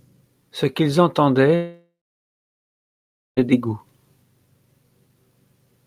Ce qu'ils entendaient, dégoût.